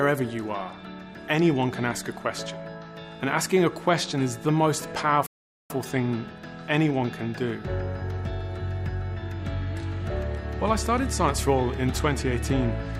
wherever you are, anyone can ask a question. And asking a question is the most powerful thing anyone can do. Well, I started Science for All in 2018,